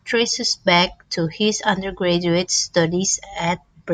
traces back to his undergraduate studies at